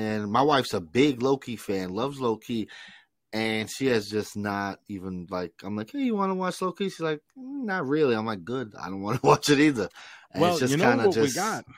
my wife's a big Loki fan, loves Loki, and she has just not even like. I'm like, hey, you want to watch Loki? She's like, mm, not really. I'm like, good. I don't want to watch it either. And well, you know what just... we got?